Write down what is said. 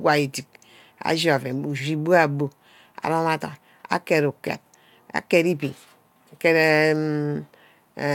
edic. ashí oven. ashí bua-buo arome adorn aket-uket. aket ibin. aket en